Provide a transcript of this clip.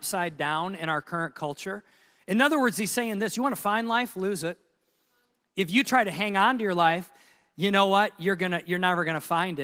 upside down in our current culture. In other words, he's saying this you want to find life, lose it. If you try to hang on to your life, you know what? You're, gonna, you're never going to find